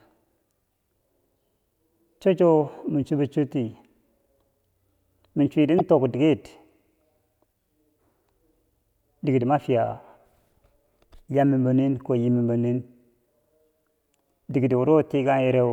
cho cho mi chwiti tok dikere dikero, ma fiya yammimbonin ko yimmimbo nin dikedo wuro tikangyereu